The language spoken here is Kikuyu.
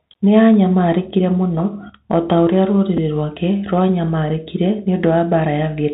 Nĩ aanyamarĩkire mũno, o ta ũrĩa rũrĩrĩ rwake rwanyamarĩkire nĩ ũndũ wa mbaara ya